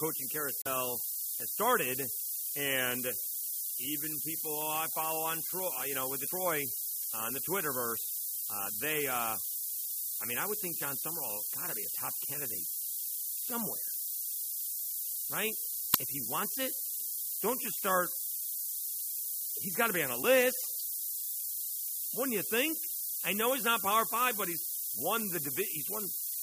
coaching carousel has started. And even people I follow on Troy, uh, you know, with the Troy on uh, the Twitterverse, uh, they, uh, I mean, I would think Jon Sumrall has got to be a top candidate somewhere, right? If he wants it, don't just start. He's got to be on a list. Wouldn't you think? I know he's not Power Five, but he's won the division. He's won